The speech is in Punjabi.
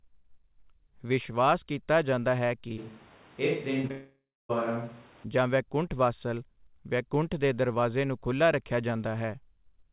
ਵਿਸ਼ਵਾਸ ਕੀਤਾ ਜਾਂਦਾ ਹੈ ਕਿ ਇਸ ਦਿਨ ਦੁਆਰਮ ਜਾਂ ਵੈਕੁੰਠ ਵਾਸਲ, 'ਵੈਕੁੰਠ ਦੇ ਦਰਵਾਜ਼ੇ' ਨੂੰ ਖੁੱਲ੍ਹਾ ਰੱਖਿਆ ਜਾਂਦਾ ਹੈ।